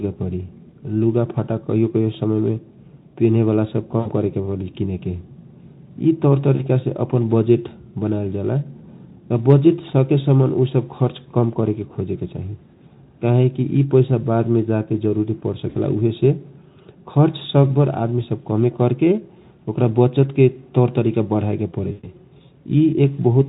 परी । लुगाफाटा कहियो कहियो पेनेवाला सब कम करेके परी किनेके । यि तवर तरीका से अपन बजेट बनावेल जाला र बजेट सके सम्म खर्च करके खोजे के चाही । काहेकी यि पैसा सब वादमे जा के जरुरी पर सकेला । खर्च शंकभर कमे करेके ओकरा वचत के तवर तरीका बढाए के परै ए। यि एक बहुत